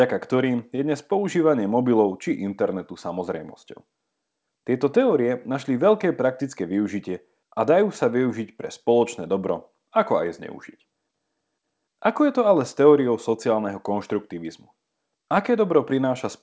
vďaka ktorým je dnes používanie mobilov či internetu samozrejmosťou. Tieto teórie našli veľké praktické využitie a dajú sa využiť pre spoločné dobro, ako aj zneužiť. Ako je to ale s teóriou sociálneho konštruktivizmu? Aké dobro prináša